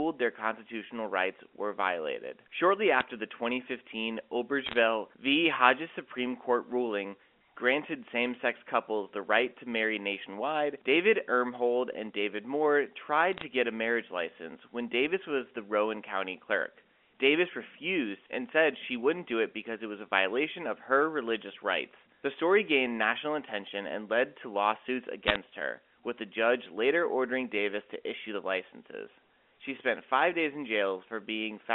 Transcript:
ruled their constitutional rights were violated. Shortly after the 2015 Obergefell v. Hodges Supreme Court ruling, granted same sex couples the right to marry nationwide, David Ermold and David Moore tried to get a marriage license when Davis was the Rowan County clerk. Davis refused and said she wouldn't do it because it was a violation of her religious rights. The story gained national attention and led to lawsuits against her, with the judge later ordering Davis to issue the licenses. She spent five days in jail for being